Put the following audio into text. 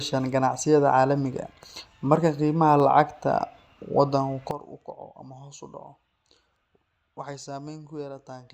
yeeshaan ganacsiyada caalamiga ah. Marka qiimaha lacagta waddan kor u kaco ama hoos u dhaco, waxay saameyn ku yeelataa